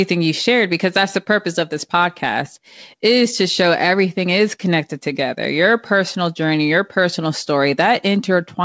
you shared because that's the purpose of this podcast is to show everything is connected together your personal journey your personal story that intertwines